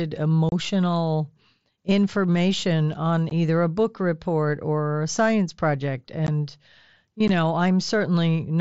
emotional information on either a book report or a science project. And, you know, I'm certainly